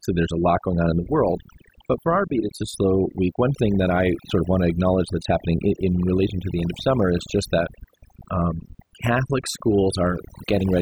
there's a lot going on in the world, but for our beat, it's a slow week. One thing that I sort of want to acknowledge that's happening in, in relation to the end of summer is just that. Um, Catholic schools are getting ready